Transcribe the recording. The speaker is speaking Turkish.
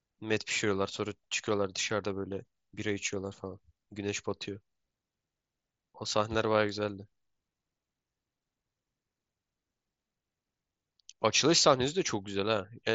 Met pişiriyorlar sonra çıkıyorlar dışarıda böyle bira içiyorlar falan. Güneş batıyor. O sahneler bayağı güzeldi. Açılış sahnesi de çok güzel ha.